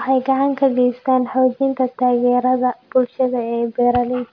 Waxay gacan ka geysataa xoojinta taageerada bulshada ee beeralayda.